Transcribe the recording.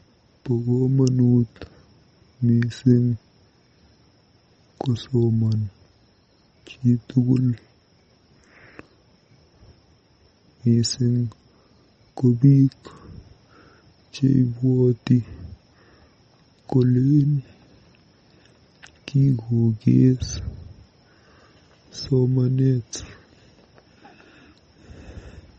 Bo komonut mising kosoman chitukul mising ko biik cheibwoti kolen kikokees somanet.